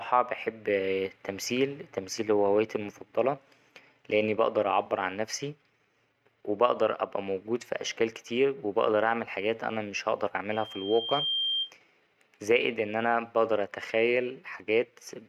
بحب التمثيل ـ التمثيل هو هوايتي المفضلة لأني بقدر أعبر عن نفسي وبقدر أبقى موجود في أشكال كتير وبقدر أعمل حاجات أنا مش هقدر أعملها في الواقع زائد إن أنا بقدر أتخيل حاجات